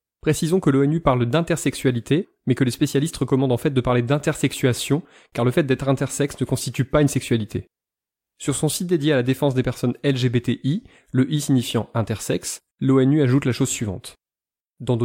Précisons que l'ONU parle d'intersexualité, mais que les spécialistes recommandent en fait de parler d'intersexuation, car le fait d'être intersexe ne constitue pas une sexualité. Sur son site dédié à la défense des personnes LGBTI, le I signifiant intersexe, l'ONU ajoute la chose suivante. Dans de